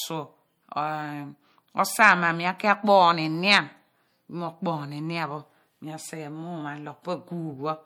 asu osanm ami mi aki akponinian mi mo kponi niam pho mi asighe mum alogh alogh pa agugh pho